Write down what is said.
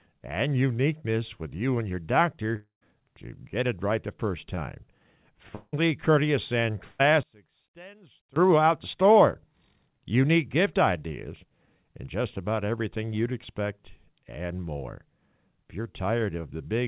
and uniqueness with you and your doctor to get it right the first time. Friendly, courteous, and class extends throughout the store unique gift ideas, and just about everything you'd expect and more. If you're tired of the big